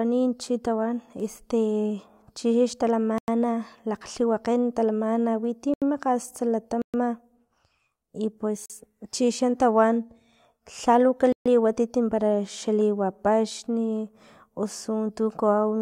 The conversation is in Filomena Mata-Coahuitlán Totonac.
papanin chi tawan este chixax talamana lakglhiwakgen talamana winti makgas latama i pues chixan tawan lhalu kaliwatit parax xaliwa paxni osu tu kawawi